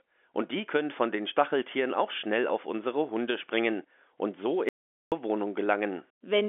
Und die können von den Stacheltieren auch schnell auf unsere Hunde springen und so in Wohnung gelangen. Wenn